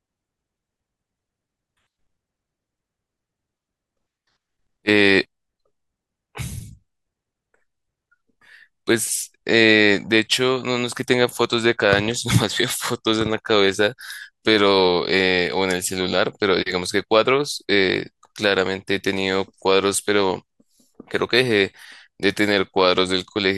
Eh, pues eh, de hecho no, no es que tenga fotos de cada año, sino más bien fotos en la cabeza, pero eh, o en el celular, pero digamos que cuadros, eh, claramente he tenido cuadros, pero creo que dejé de tener cuadros del colegio